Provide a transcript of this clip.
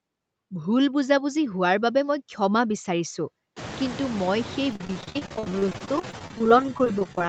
ভুল বুজাবুজি হোৱাৰ বাবে মই ক্ষমা বিচাৰিছোঁ, কিন্তু মই সেই বিশেষ অনুৰোধটো পূৰণ কৰিব পৰা